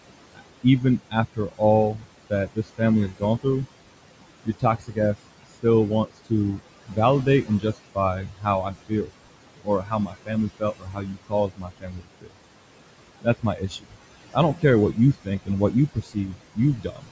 uh, even after all that this family has gone through, your toxic ass still wants to validate and justify how I feel or how my family felt or how you caused my family to feel. That's my issue. I don't care what you think and what you perceive you've done.